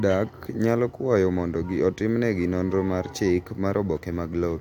Jodak nyalo kwayo mondo otimnegi nonro mar chik mar oboke mag lope.